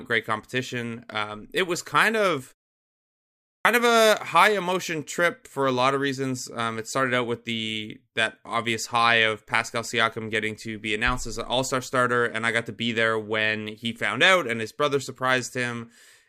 great competition. Um, it was kind of kind of a high emotion trip for a lot of reasons. Um, it started out with the that obvious high of Pascal Siakam getting to be announced as an All Star starter, and I got to be there when he found out, and his brother surprised him,